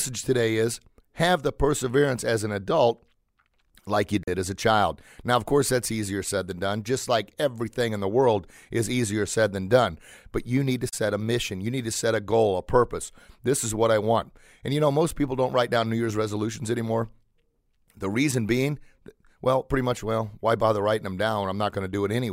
today is have the perseverance as an adult like you did as a child. Now, of course, that's easier said than done, just like everything in the world is easier said than done. But you need to set a mission, you need to set a goal, a purpose. This is what I want. And you know, most people don't write down New Year's resolutions anymore. The reason being, well, pretty much, well, why bother writing them down? I'm not going to do it anyway.